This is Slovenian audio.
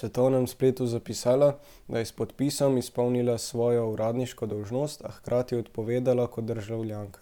svetovnem spletu zapisala, da je s podpisom izpolnila svojo uradniško dolžnost, a hkrati odpovedala kot državljanka.